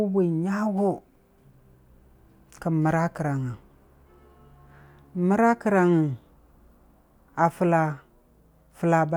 fʊbwi nyagʊ, kən məra kərangngəng, n'məra kərangngəng, a fəllar fəla